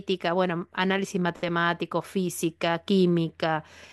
bueno, análisis matemático, física, química,